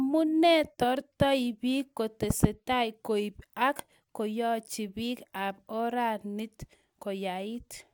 Amunei tortoi piik kotestai koip ak koyachi piik ap oranit koyait